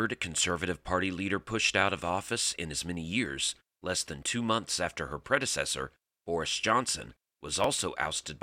Conservative Party leader pushed out of office in as many years, less than two months after her predecessor, Boris Johnson, was also ousted